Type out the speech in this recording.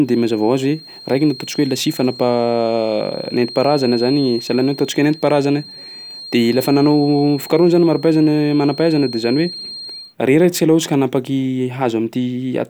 de mazava hoazy hoe raika no ataontsika hoe la scie fanapaha nentim-paharazana zany igny e sahalan'ny hoe ataontsika nentim-paharazana. De lafa nanao fikarohana zany ny mari-pahaizana manam-pahaizana de zany hoe reraka tsika laha ka hanapaky hazo amin'ity